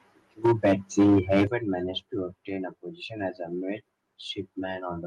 Through Betsy, Hayward managed to obtain a position as a midshipman on the